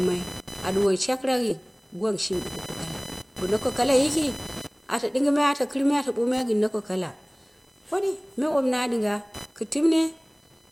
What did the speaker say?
tumai, a ɗuwon shakirak yik, gwang shini duko ko kala, bo nako kala yiki, ala ɗɨ ngɨ mai ata ɓomai, ko nako kala koɗi, me wom na ɗɨnga timme